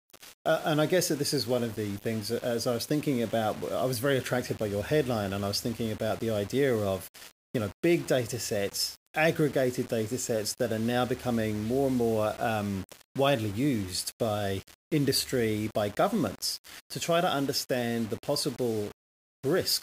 Uh, and I guess that this is one of the things as I was thinking about, I was very attracted by your headline and I was thinking about the idea of, you know, big data sets, aggregated data sets that are now becoming more and more um, widely used by industry, by governments to try to understand the possible risks